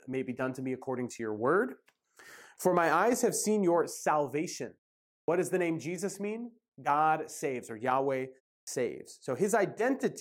May be done to me according to your word. For my eyes have seen your salvation. What does the name Jesus mean? God saves, or Yahweh saves. So his identity